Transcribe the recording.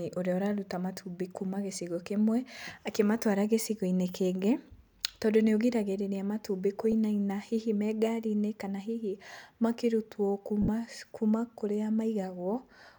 ũrĩa ũraruta matumbĩ kuma gĩcigo kĩmwe akĩmatwara gĩcigo-inĩ kĩngĩ, tondũ nĩũgiragĩrĩria matumbĩ kũinaina, hihi me ngari-inĩ kana hihi makĩrutwo kuma kuma kũrĩa maigagwo